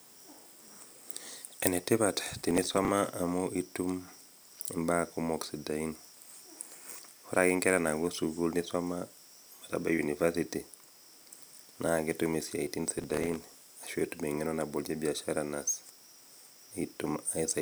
Ene tipat tenisuma amu itum imbaa kumok sidain. ore ake nkerra napuo sukuul neisuma netabitie university naa ketum isiatin sidain ,netum engeno nabolie biashara naas pee etum